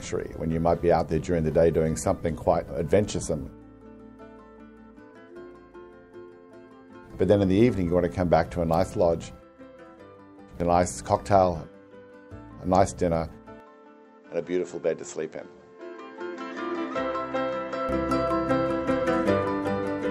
luxury, when you might be out there during the day doing something quite adventuresome. But then in the evening, you want to come back to a nice lodge, a nice cocktail, a nice dinner, and a beautiful bed to sleep in.